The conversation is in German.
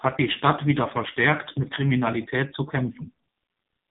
hat die Stadt wieder verstärkt mit Kriminalität zu kämpfen.